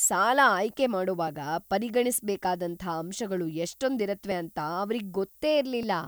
ಸಾಲ ಆಯ್ಕೆ ಮಾಡೋವಾಗ ಪರಿಗಣಿಸ್ಬೇಕಾದಂಥ ಅಂಶಗಳು ಎಷ್ಟೊಂದಿರತ್ವೆ ಅಂತ ಅವ್ರಿಗ್ ಗೊತ್ತೇ ಇರ್ಲಿಲ್ಲ!